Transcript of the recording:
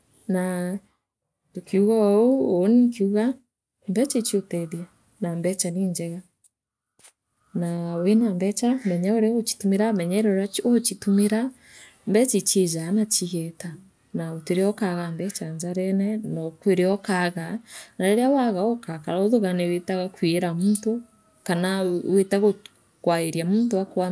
Naa tukigoouuni nkuga mbecha ichiutethia na mbecha niinjega naa wina mbecha menyoria uguchitumira menyera uria uchi uchitumira mbecha inchi ijaa na chigeeta naa guturi okaaga mbecha njanene na u kwiriokaaga na riria waaga ukoka ugakara uthigania wita kwira kana wita gutu kana wita kwairia muntu akwaa